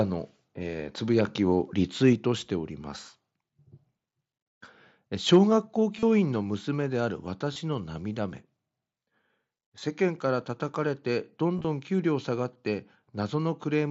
の、えー、つぶやきをリツイートしております小学校教員の娘である私の涙目世間から叩かれてどんどん給料下がって謎のクレーム